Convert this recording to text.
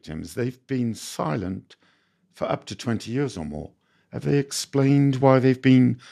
victims, they've been silent for up to twenty years or more. Have they explained why they've been